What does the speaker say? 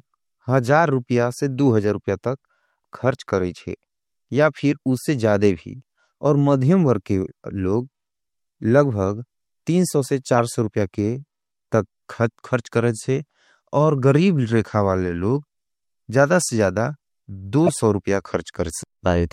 हजार रुपिया से दूहजार रुपिया तक खर्च करें थे। और गरीब रेखा वाले लोग जदा से जदा दूहजार रुपिया खर्च करें